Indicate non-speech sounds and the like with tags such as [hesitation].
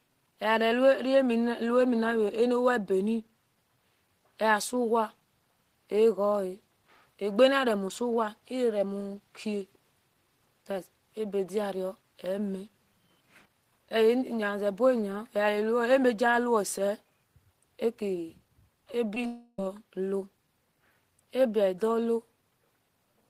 [hesitation] agerewamivano waeben easuwa avoa agenihiremusuwa aroare mukia cause ebediaro eme egeninazebuni weilere amigelase [hesitation] ebe edulu ebeakidulo